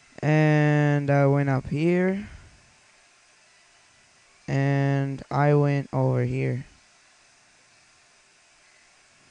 And I went up here. And I went over here.